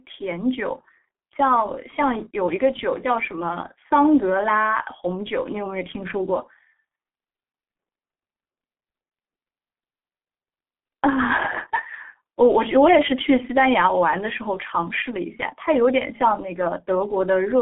甜酒，叫像有一个酒叫什么桑格拉红酒，你有没有听说过？啊，我我我也是去西班牙玩的时候尝试了一下，它有点像那个德国的热